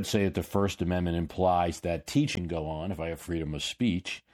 say that the First Amendment implies that teaching can go on if I have freedom of speech,